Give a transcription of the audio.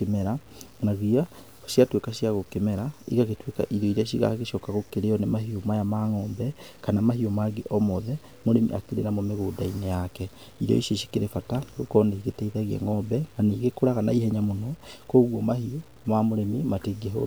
gũkĩmera nagĩa ciatuĩka cia gũkĩmera igagĩtuĩka irio irĩa cigagĩcoka gũkĩrĩyo nĩ mahiũ maya ma ng'ombe, kana kahiũ mangĩ o mothe mũrĩmi akĩrĩ namo mĩgũnda-inĩ wake. Irio ici ci kĩrĩ bata gũkorwo nĩ igĩteithagia ng'ombe na nĩigĩkũraga naihenya mũno, koguo mahiũ ma mũrĩmi matingĩhũta